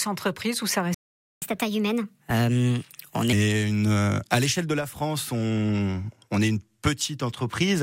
entreprise ou ça reste à taille humaine euh, On est une, euh, à l'échelle de la France, on, est une petite entreprise